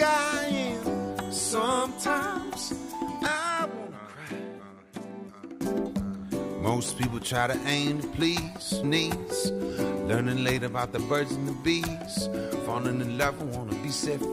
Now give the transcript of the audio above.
sky, and sometimes. Most people try to aim to please, knees. Learning late about the birds and the bees, falling in love and wanna be set